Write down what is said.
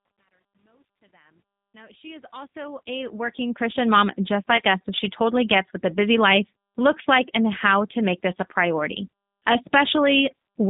what matters most to them. Now, she is also a working Christian mom just like us, so she totally gets what the busy life looks like and how to make this a priority, especially